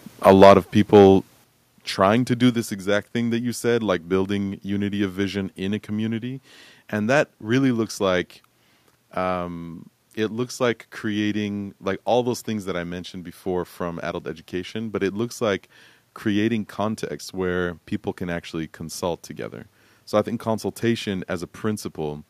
a lot of people trying to do this exact thing that you said, like building unity of vision in a community. And that really looks like um, it looks like creating like all those things that I mentioned before from adult education, but it looks like creating context where people can actually consult together. So I think consultation as a principle